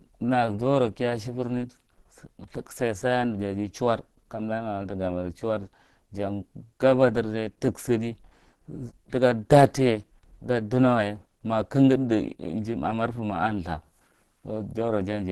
na jauro kiya shirfene sosai jati chuwar chiwar kam umda nuwala ti gamarghi jan ga badirye tik sidiye tika datiye tika duno waye maja kungudti amir fur ma amthu soro